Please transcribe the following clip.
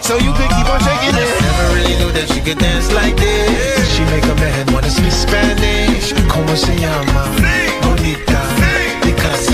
So you can keep on shaking it. never really knew that she could dance like this. She make a man wanna speak Spanish. Como se llama? Bonita.